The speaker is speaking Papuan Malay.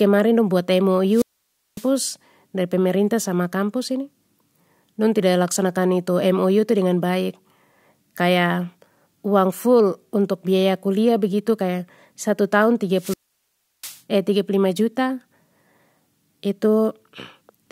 kemarin dong buat mou kampus dari pemerintah sama kampus ini, dong tida laksanakan itu mou itu dengan baik, kaya, uang ful untuk biaya kuliah begitu kaya satu tahun tiga tiga puluh lima juta, itu,